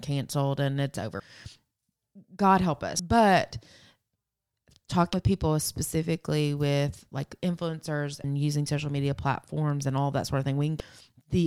canceled and it's over god help us but talking with people specifically with like influencers and using social media platforms and all that sort of thing we can get the